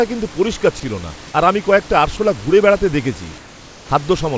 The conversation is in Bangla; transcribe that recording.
কিন্তু পরিষ্কার ছিল না আর আমি কয়েকটা আরশোলা ঘুরে বেড়াতে দেখেছি। খাদ্য